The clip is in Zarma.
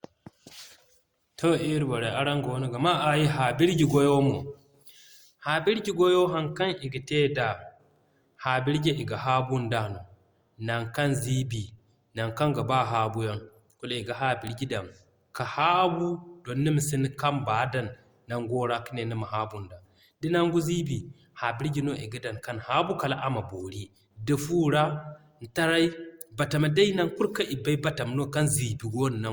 To ii borey araŋ goono ga maa aayi. Haabirji goyo haŋ kaŋ i ga te da, Haabirji i ga haabu nda nan kaŋ ziibi naŋ kaŋ ga ba haabu yaŋ kulu i ga haabirji dan ka haabu don nima sin kamba dan nango ra ka ne nima haabu nda. Da nangu ziibi, haabirji no i ga dan kan haabu kala ama boori. Da fu ra, taray, batama day nan kulu kaŋ i bay batama no kaŋ ziibi goono